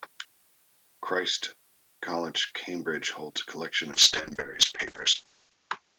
Christ's College Cambridge holds a collection of Stanbury's papers.